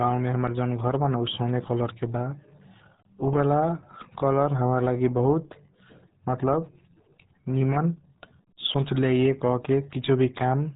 गऊ मे हाम्रा जॉन घर बा न सोने कलर के बा ऊ वाला कलर हाम्रा लागि बहुत मतलब निमन सोच लेआइया । कहके किसीओ वी काम